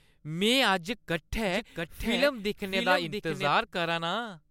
में अज्ज कट्ठे फिल्म दिक्खने दा इंतजार करा ना आं।